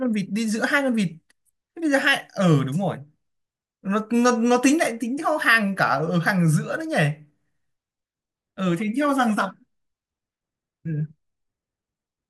con vịt đi giữa hai con vịt Thế bây giờ hai ờ đúng rồi nó nó nó tính lại tính theo hàng cả ở hàng giữa đấy nhỉ ờ thì theo hàng dọc ừ.